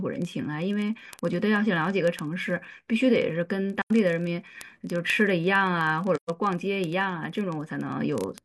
土人情啊。因为我觉得要想了解一个城市，必须得是跟当地的人民就是吃的一样啊，或说逛街一样啊，这种我才能有